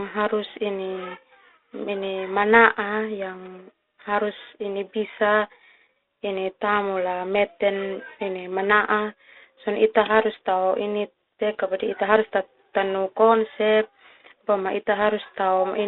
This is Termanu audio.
harus ini mana'a yang harus ini bisa ini tamu la mete harus mana'a ndia sona ita harus tanu konsep boma ita harus tao